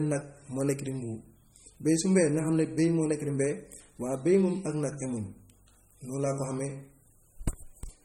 nag moo nekk di mbuu. Bëy su mbee na xam ne bëy moo nekk di mbee. waa bëy moom ak nag emuñu noonu laa ko xamee